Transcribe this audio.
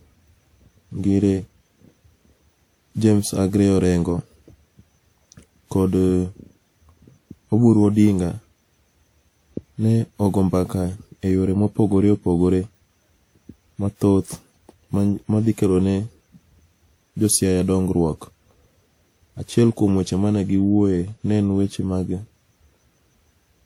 James Aggrey Orengo kod Oburu Odinga, ne ogo mbaka e yore ma opogore opogore mathoth, ma, ma dhi kelone josiaya dongruok. Achiel kuom weche mane gi wuoye, ne en weche mag